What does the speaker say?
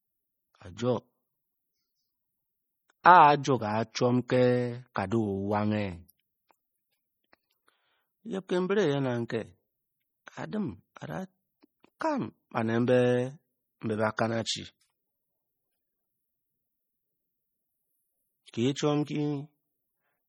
o jo ah jo ka chum nke ar do o yeng eh kembele yen kan keneh a dem a ba kame banel mbe mba kan achi ke. chom